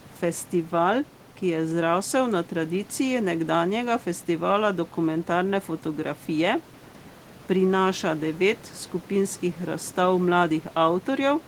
Festival ki je zrasel na tradiciji nekdanjega festivala dokumentarne fotografije, prinaša devet skupinskih razstav mladih avtorjev,